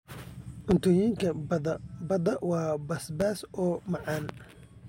Cuntooyinka badda waa basbaas oo macaan.